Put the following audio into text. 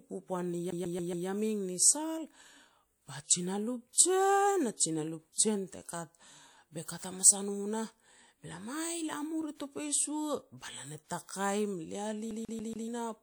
popoan ni Yameng ni Sal, ba jinalup jen jinalup jen te kat. Be kat hamas a no nah be lam, "Aih, la mu re topei sua." Balan e takaim, leale nah